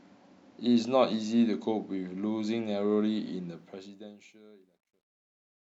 it's not easy to cope with losing narrowly in a Presidential Election